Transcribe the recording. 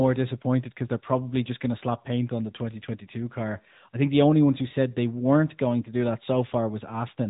disappointed because they're probably just going to slap paint on the 2022 car. I think the only ones who said they weren't going to do that so far was Aston.